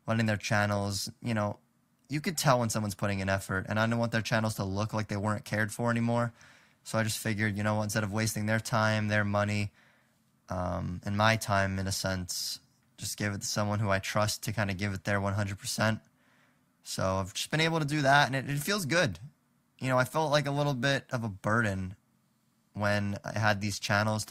running their channels, you know, you could tell when someone's putting an effort and I don't want their channels to look like they weren't cared for anymore. So I just figured, you know, instead of wasting their time, their money, um, and my time in a sense, just give it to someone who I trust to kind of give it their 100%. So I've just been able to do that and it, it feels good you know, I felt like a little bit of a burden when I had these channels to